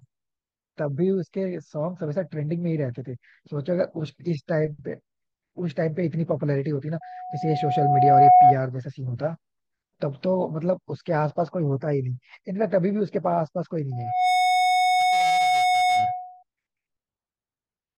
तब भी उसके सॉन्ग हमेशा ट्रेंडिंग में ही रहते थे सोचो अगर उस इस टाइम पे उस टाइम पे इतनी पॉपुलैरिटी होती ना जैसे ये सोशल मीडिया और ये पीआर जैसा सीन होता तब तो मतलब उसके आसपास कोई होता ही नहीं इनफैक्ट अभी भी उसके पास आसपास कोई नहीं है उसके गाने काफी अच्छे होते हैं यार